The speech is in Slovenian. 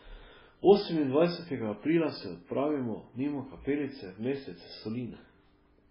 Osemindvajsetega aprila se odpravimo mimo Kapelice v mestece Soline.